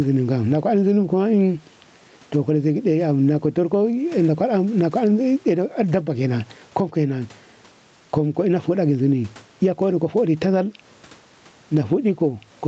zonu bo na ka ande zuno bo kam na ka andi kotir ae ko kaɗaf na ande ido dabba kenan kuf kena kum ka ina ko huda ki zuni iya kori ko kari kaɗaf na huɗe